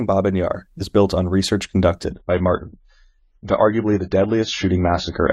Babyn Yar is built on research conducted by Martin into arguably the deadliest shooting massacre